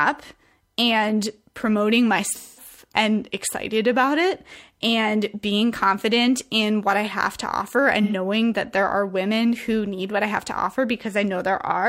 up and promoting my stuff and excited about it and being confident in what I have to offer and knowing that there are women who need what I have to offer because I know there are,